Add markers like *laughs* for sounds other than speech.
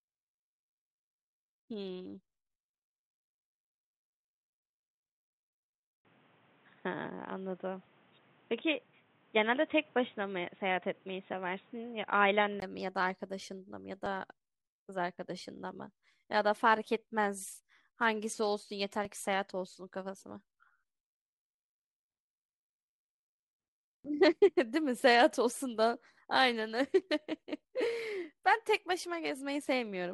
Hmm, ha, anladım. Peki genelde tek başına mı seyahat etmeyi seversin? Ya ailenle mi ya da arkadaşınla mı ya da kız arkadaşınla mı? Ya da fark etmez hangisi olsun yeter ki seyahat olsun kafasına. *laughs* Değil mi? Seyahat olsun da aynen öyle. *laughs* Ben tek başıma gezmeyi sevmiyorum